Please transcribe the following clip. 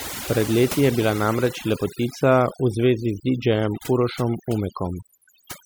Pred leti je bila namreč lepotica v zvezi z didžejem Urošem Umekom.